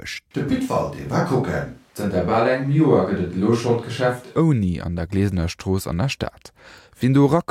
De Pitwald e wegkucken sind der Balng Mier gëtt Lochondgeschäft Oni an der glesener Stroos an der Stadt. Wien du rakkend